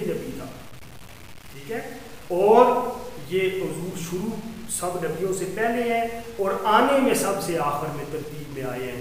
بھی نبی تھا ٹھیک ہے اور یہ حضور سب نبیوں سے پہلے ہیں اور آنے میں سب سے آخر میں ترتیب میں آئے ہیں